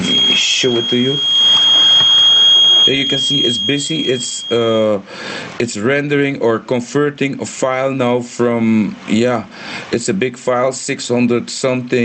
show it to you here you can see it's busy it's uh, it's rendering or converting a file now from yeah it's a big file 600 something